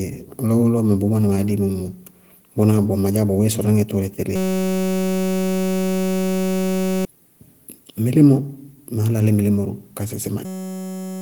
lɔwɔ-lɔwɔ mɔ bɔɔ má wáana maá di mɔ mɔ, bʋná bʋwɛ ma dzaá bʋʋyɛ sɔrɔníŋɛ tʋʋlɛ tɛlɩídzɛ milímɔ, maá lalí mɩlímɔ ka sísí ma